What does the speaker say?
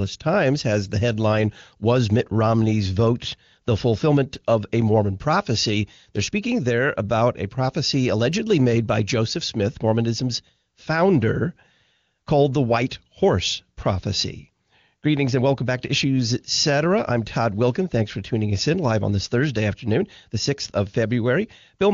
Times has the headline Was Mitt Romney's Vote the Fulfillment of a Mormon Prophecy? They're speaking there about a prophecy allegedly made by Joseph Smith, Mormonism's founder, called the White Horse Prophecy. Greetings and welcome back to Issues Etc. I'm Todd Wilkin. Thanks for tuning us in live on this Thursday afternoon, the 6th of February. Bill